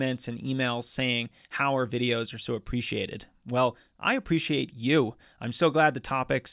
and emails saying how our videos are so appreciated. Well, I appreciate you. I'm so glad the topics